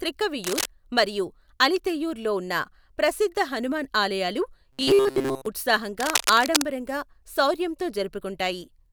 త్రిక్కవియూర్, మరియు అలతియూర్ లోఉన్న ప్రసిద్ధ హనుమాన్ ఆలయాలు ఈ రోజును ఉత్సాహంగా, ఆడంబరంగా, శౌర్యంతో జరుపుకుంటాయి.